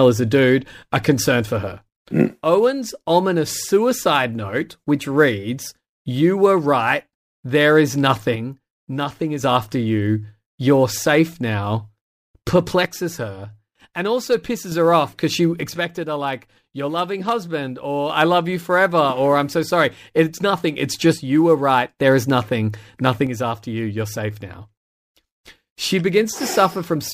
is a dude, are concerned for her. Mm. Owen's ominous suicide note, which reads, You were right. There is nothing. Nothing is after you. You're safe now, perplexes her and also pisses her off because she expected a like your loving husband or i love you forever or i'm so sorry it's nothing it's just you were right there is nothing nothing is after you you're safe now she begins to suffer from